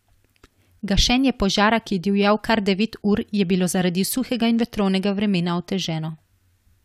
Gašenje požara, ki je divjal kar devet ur, je bilo zaradi suhega in vetrovnega vremena oteženo.